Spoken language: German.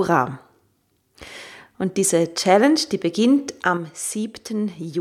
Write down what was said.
Aura. Und diese Challenge, die beginnt am 7.